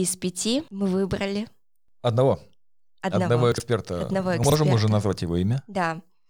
из пяти мы выбрали... Одного. Одного, Одного эксперта. Одного эксперта. можем уже назвать его имя? Да.